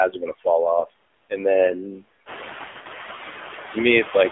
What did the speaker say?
are going to fall off, and then to me, it's like